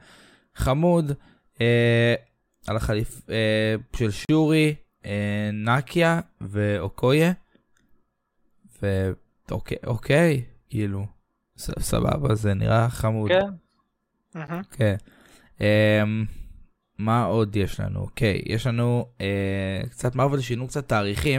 חמוד, אה, על החליף אה, של שורי, אה, נקיה ואוקויה. ואוקיי, אוקיי, כאילו, סבבה, זה נראה חמוד. כן. כן. אה, מה עוד יש לנו? אוקיי, יש לנו אה, קצת מרוויל שינו קצת תאריכים,